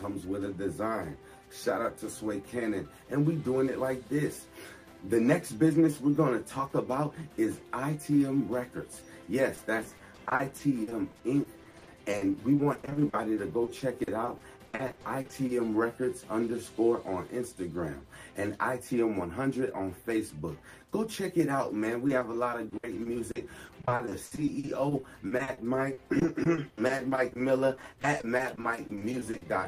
comes with a design. Shout out to Sway Cannon. And we doing it like this. The next business we're going to talk about is ITM Records. Yes, that's ITM Inc. And we want everybody to go check it out at ITM Records underscore on Instagram and ITM100 on Facebook. Go check it out, man. We have a lot of great music by the CEO, Matt Mike, Matt Mike Miller at MattMikeMusic.com.